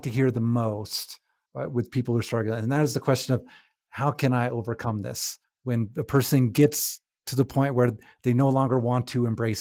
to hear the most right, with people who are struggling. And that is the question of how can I overcome this? When a person gets to the point where they no longer want to embrace